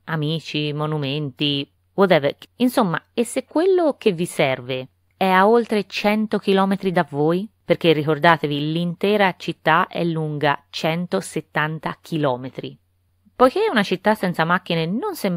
amici, monumenti, whatever, chi Insomma, e se quello che vi serve è a oltre 100 km da voi? Perché ricordatevi, l'intera città è lunga 170 km. Poiché una città senza macchine non